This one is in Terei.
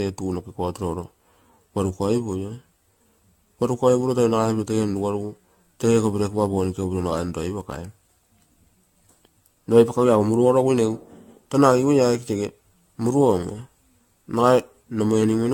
tee tuu noke koturo uro porukoi pu, porukoipuro toi nagai piro tege runrugorugu tese iko perekupa ponike nagai nagai no upiro roipakai roipakasu ia egu muruosoguine egu touno agigui ia aike tege muruon o nagai nomoeningoinoge